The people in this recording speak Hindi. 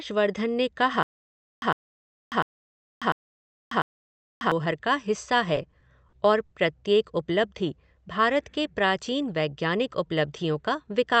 हर्षवर्द्धन ने कहा धरोहर का हिस्सा है और प्रत्येक उपलब्धि भारत के प्राचीन वैज्ञानिक उपलब्धियों का विकास